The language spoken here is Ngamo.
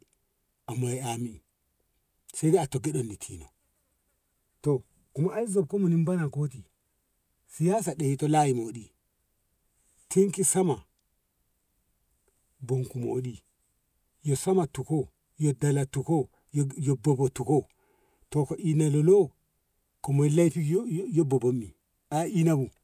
amma ami sai eto gyadon ni to mu zab ko ni manan ko ti siyasa kayo layi moɗi tin ki sama bon ku moɗi yo sam tu go yo dalat tu go to ko ina lolo ko moi laifi yo bon modi